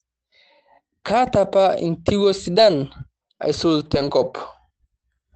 Kaata apa intiwuo sidan aisul tenkop